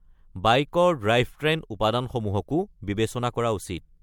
বাইকৰ ড্ৰাইভট্ৰেন উপাদানসমূহকো বিবেচনা কৰা উচিত।